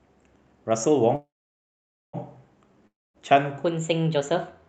Russel Wong Chan Khun Sing Joseph and Robert Black